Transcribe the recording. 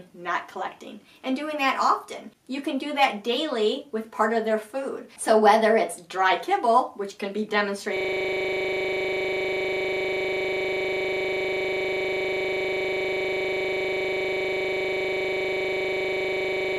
not collecting and doing that often. You can do that daily with part of their food. So whether it's dry kibble, which can be demonstrated collect.